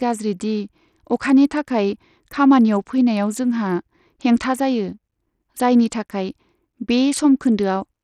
गाज्रि दि अखानि थाखाय खामानियाव फैनायाव जोंहा हेंथा जायो, जायनि थाखाय बे समखोन्दोआव